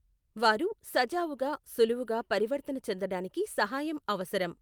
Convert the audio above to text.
వారు సజావుగా సులువుగా పరివర్తన చెందడానికి సహాయం అవసరం.